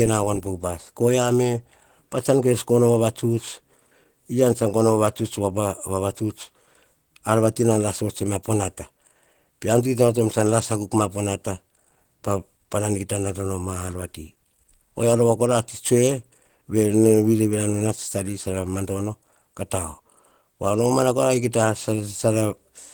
na vo an pa upas. Ko oyia me, tsan kes gono o vavatuts, voa pa vavatuts, ar vati, nan ras vots ema po nata. Ean to kita onoto nom tsan ras akuk ma o nata, panan kita nata nom ar vati. Oyia rova kora, a tsi tsoe, vei nene viravira nu nats tsara, tsara madono ka tao. Pova romana kita an sasa tsara